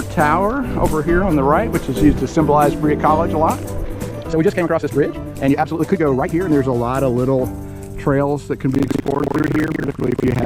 Tower over here on the right, which is used to symbolize Berea College a lot. So we just came across this bridge and you absolutely could go right here and there's a lot of little trails that can be explored through here, particularly if you have